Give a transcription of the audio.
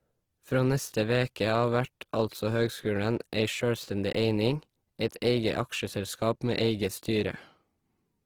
Frå neste veke av vert altså høgskulen ei sjølvstendig eining, eit eige aksjeselskap med eige styre.